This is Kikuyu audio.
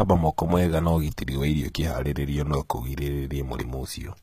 moko wega na ũgitĩri wa irio ikĩharĩrĩrio no kũgirĩrĩrie mũrimũ ũcio.